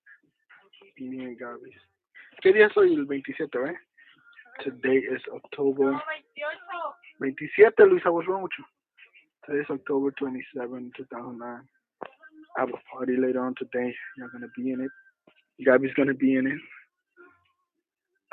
Pini and Gabi's. ¿Qué día soy el 27, eh? Today is October 27. Luisa, what's wrong with you? Today is October 27, 2009. I have a party later on today. You're going to be in it. Gabby's going to be in it.